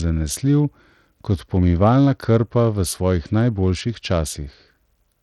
zanesljiv, kot pomivalna krpa v svojih najboljših časih.